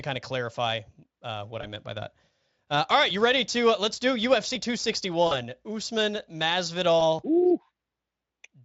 kind of clarify uh, what meant by that. Uh, all right, you ready to uh, let's do UFC 261? Usman Masvidal, Ooh.